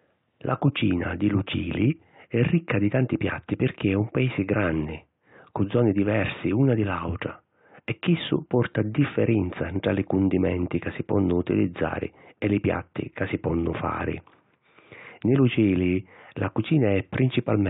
La cucina di lu Cili è ricca di tanti piatti pirchì è un paisi granni, cu zoni diversi una di l’àutra e chissu porta differenza ntra li cundimenti chi si ponnu utilizzari e li piatti chi si ponnu fari. Nni lu Cili la cucina è principalmenti